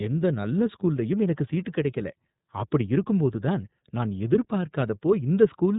எந்த நல்ல ஸ்கூல்லையும் எனக்கு சீட் கிடைக்கல, அப்படி இருக்கும்போது தான் நான் எதிர்பாக்காதப்போ இந்த ஸ்கூல்ல